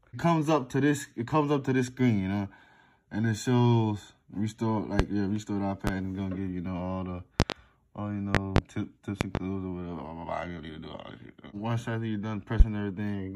It comes up to this, it comes up to this screen, you know, and it shows restore, like, yeah, restore the iPad, and it's gonna give you, you know, all the, oh, you know, tip, tips and clues or whatever. Oh, I don't need to do all this shit. Once after you're done pressing everything,